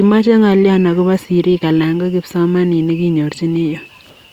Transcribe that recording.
Ngimechee ngolyoo akopoo siriik anan ko kipsomaninik inyorchini yuu.